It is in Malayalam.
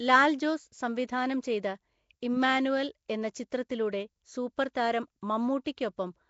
ലാൽ ജോസ് സംവിധാനം ചെയ്ത ഇമ്മാനുവൽ എന്ന ചിത്രത്തിലൂടെ സൂപ്പർതാരം മമ്മൂട്ടിയ്‌ക്കൊപ്പം